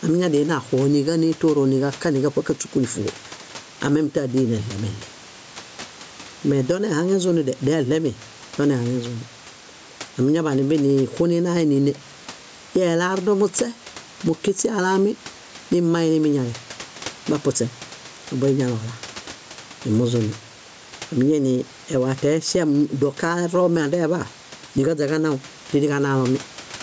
Amiñadianina oxuho níġane tóoro, kániġaṗakaśuku nífoo amemtã díi nelemele. Mee donehaŋezuni de, deeɭemi, donehaŋezuni. Amiñaḃa níxunimbie ninahe níne. Íi elarudo muśe, mukiśi alaami, nimma ilimiñali, bapuśen, aa boiñalola nimuzuni. Ámiñane ewateeŝeŋ doo karomi endeḃaa, niġaźaġanaw, tíri ġanalomi,